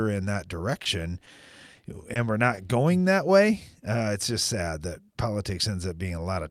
in that direction, and we're not going that way, uh, it's just sad that politics ends up being a lot of